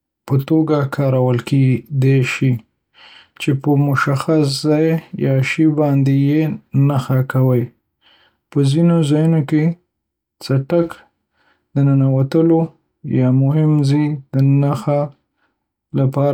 په توګه کارول کېدی شي، چې په مشخص ځای یا شی باندې یې نښه کوي. په ځینو ځایونو کې څټک د ننوتلو یا مهم ځای د نښې لپاره